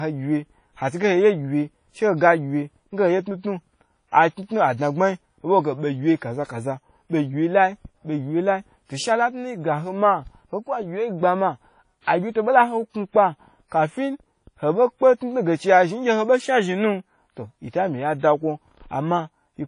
ho gyiwye ha ci ge hoye gyiwye ha cige hoye gyi we she ho ga gyiwye, atnu tnu a dnagbma yi hoba wo ge be ngyiwye yi layi kaza kaza be gyiwye lai be gyiwye yi lai she a la tnu tnu ga ho ma agyenyi to bo la ho knu kpa kafin ho kpe tnu tnu gaiciya zhin nu ngye ho bei shna zhin nu to yita mi ya da kwon ama ye